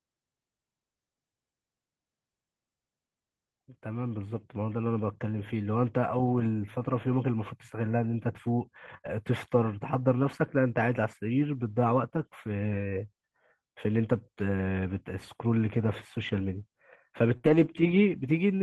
تمام بالظبط ما هو ده اللي انا بتكلم فيه اللي هو انت اول فتره في يومك المفروض تستغلها ان انت تفوق آه، تفطر تحضر نفسك لا انت قاعد على السرير بتضيع وقتك في في اللي انت بت... بتسكرول كده في السوشيال ميديا فبالتالي بتيجي بتيجي ان